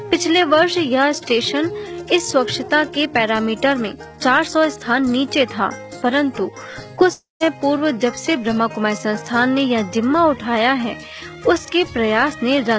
पिछले वर्ष यह स्टेशन इस स्वच्छता के पैरामीटर में 400 स्थान नीचे था परंतु कुछ पूर्व जब से ब्रह्मा कुमारी संस्थान ने यह जिम्मा उठाया है उसके प्रयास ने रंग